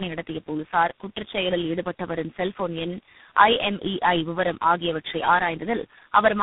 நடத்திய போலீசார் குற்றச்செயலில் ஈடுபட்டவரின் செல்போன் எண் ஐஎம்இஐ விவரம் ஆகியவற்றை ஆராய்ந்ததில் அவர்